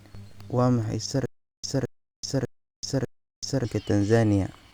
Waa maxay sarifka shilinka Tanzania?